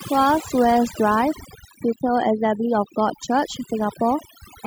Tuas West Drive Bethel Assembly of God Church Singapore